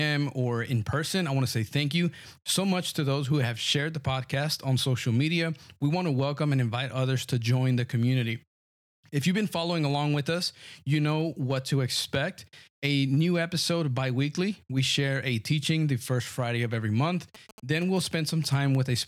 DM, or in person. I want to say thank you so much to those who have shared the podcast on social media. We want to welcome and invite others to join the community. If you've been following along with us, you know what to expect. A new episode bi weekly. We share a teaching the first Friday of every month. Then we'll spend some time with a